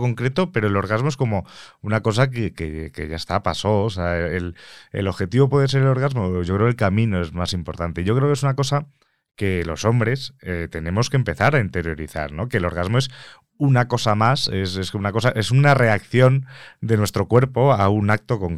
concreto, pero el orgasmo es como una cosa que, que, ya está, pasó. O sea, el, el, objetivo puede ser el orgasmo, yo creo que el camino es más importante. Yo creo que es una cosa que los hombres eh, tenemos que empezar a interiorizar, ¿no? Que el orgasmo es una cosa más, es, una cosa, es una reacción de nuestro cuerpo a un acto